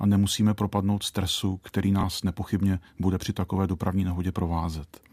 a nemusíme propadnout stresu, který nás nepochybně bude při takové dopravní nehodě provázet.